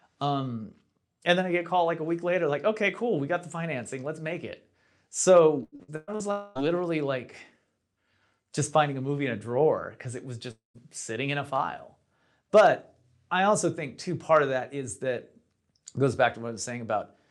Um, and then I get called like a week later, like, okay, cool, we got the financing, let's make it. So that was literally like just finding a movie in a drawer because it was just sitting in a file. But I also think too part of that is that goes back to what I was saying about